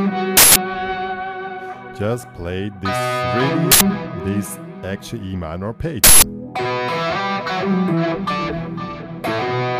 just played this really, this actual E minor arpeggio.